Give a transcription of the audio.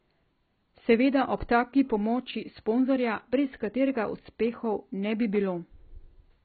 Seveda ob taki pomoči sponzorja, brez katerega uspehov ne bi bilo.